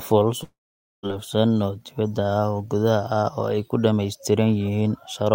Waffles qallafsan oo dibadda ah oo gudaha ah, oo ay ku dhammaystiran yihiin